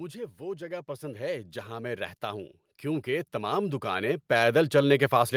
مجھے وہ جگہ پسند ہے جہاں میں رہتا ہوں کیونکہ تمام دکانیں پیدل چلنے کے فاصلے